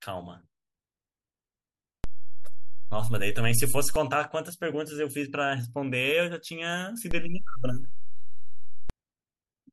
Calma. Nossa, mas daí também, se fosse contar quantas perguntas eu fiz para responder, eu já tinha sido eliminado, né?